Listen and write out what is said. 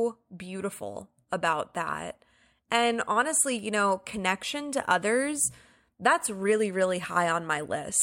beautiful about that. And honestly, you know, connection to others, that's really, really high on my list.